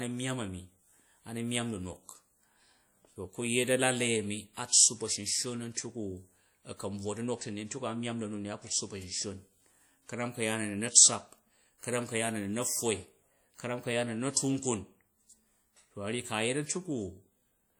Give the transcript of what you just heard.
na myamm ami, a nu myamm du̱nok, to ku̱yet a̱lalai a̱mi a tsuup ba̱shunshon a̱ntyok u a̱kan bvwo du̱nok ti ni, a̱ntyak ka myamm da̱mu ni a̱ ku tsuup ba̱ shunshon ka̱ram ka̱yaan a̱ nu na tsaap ka̱ran ka̱yaan a̱ nu na pfwoi ka̱ram ka̱yaan a̱ nu na tuu nkun, to a ryyi ku̱ a̱ yet a̱ntyok